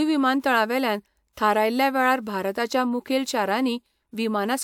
विमानतळांवेल्यान थारयल्ल्या वेळार भारताच्या मुखेल शारांनी विमानां